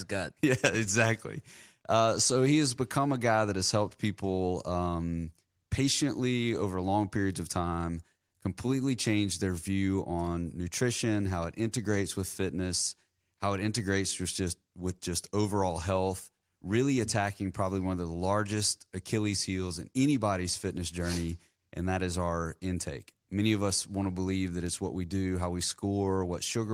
gut. yeah, exactly. Uh, so he has become a guy that has helped people um, patiently over long periods of time completely change their view on nutrition, how it integrates with fitness, how it integrates with just with just overall health really attacking probably one of the largest Achilles heels in anybody's fitness journey, and that is our intake. Many of us want to believe that it's what we do, how we score, what